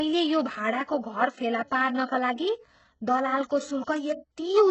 मैले यो भाडाको घर फेला पार्नका लागि दलालको शुल्क यति